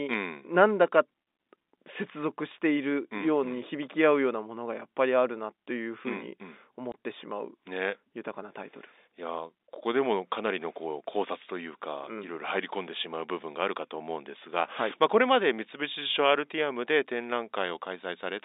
うん、なんだか接続しているように響き合うようなものがやっぱりあるなというふうに思ってしまう豊かなタイトル。うんうんね、いやここでもかなりのこう考察というか、いろいろ入り込んでしまう部分があるかと思うんですが、うんはい、まあ、これまで三菱商アルティアムで展覧会を開催され